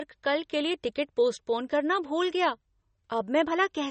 कल के लिए टिकट पोस्टपोन करना भूल गया। अब मैं भला कैसे